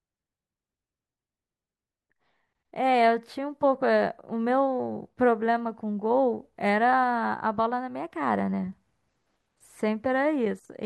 É, eu tinha um pouco. é, o meu problema com gol era a bola na minha cara, né? Sempre era isso.